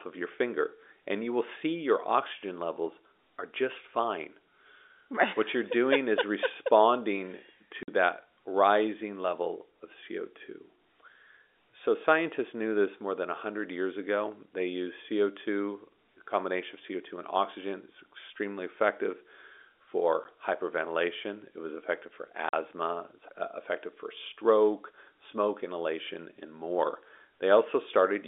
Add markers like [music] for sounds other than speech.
of your finger, and you will see your oxygen levels are just fine. Right. What you're [laughs] doing is responding to that rising level of CO2. So scientists knew this more than 100 years ago. They used CO2, a combination of CO2 and oxygen. It's extremely effective for hyperventilation. It was effective for asthma. It's uh, effective for stroke, smoke inhalation, and more. They also started